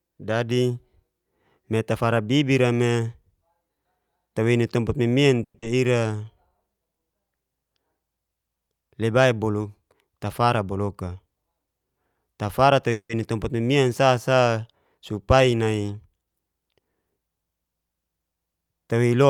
Dadi me tafara bibira me tewei di tompat mimian tei ira lebai bolu tafara boloka, tafara tawei ni tompat mimian sa sa supai nai tewei ilu